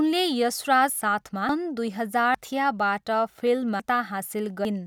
उनले यशराज साथमा सन् दुई हजार साथियाबाट फिल्ममा सफलता हासिल थिइन्।